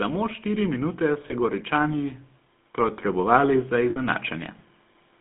Samo štiri minute se Goričani potrebovali za izenačenje.